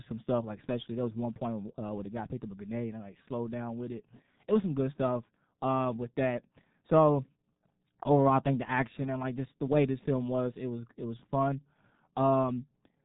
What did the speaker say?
some stuff, like especially there was one point uh, where the guy picked up a grenade and I, like slowed down with it. It was some good stuff uh, with that. So overall, I think the action and like just the way this film was, it was it was fun. Um,